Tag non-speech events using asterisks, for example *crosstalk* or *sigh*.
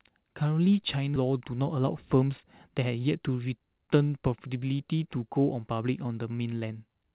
currently China's laws do not allow firms that have yet to return *unintelligible* to go public on the mainland